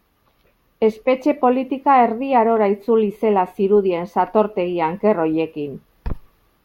Espetxe politika Erdi Arora itzuli zela zirudien satortegi anker horiekin.